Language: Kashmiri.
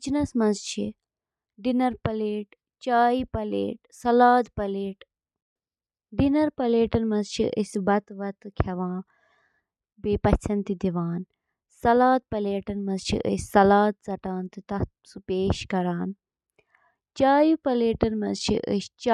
واشر چھِ اکھ یِژھ مِشیٖن یۄسہٕ ڈِشوار، کُک ویئر تہٕ کٹلری پٲنۍ پانے صاف کرنہٕ خٲطرٕ استعمال چھِ یِوان کرنہٕ۔ ڈش واشرٕچ بنیٲدی کٲم چھِ برتن، برتن، شیشہِ ہٕنٛدۍ سامان تہٕ کُک